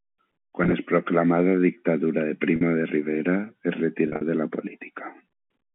Quan es proclamà la Dictadura de Primo de Rivera es retirà de la política.